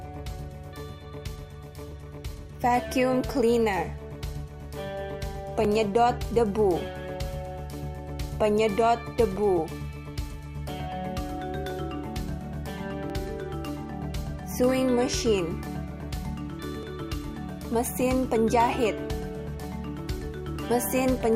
Vacuum cleaner, penyedot debu, penyedot debu. Sewing machine mesin penjahit mesin